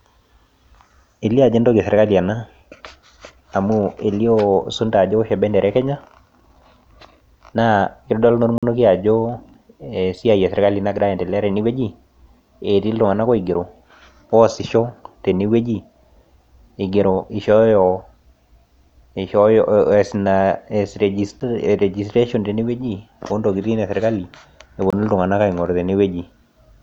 elio ajo entoki esirikali ena amu elio isunda amu ewosho ebendera ekenya , naa kitodolu ina olmonokie ajo esiai esirikali nagira endelea teneweji, etii itung'anak oigero oosisho tene weji , ees registration teneweji oontokitin esirikali ishooyo iltung'anak teneweji.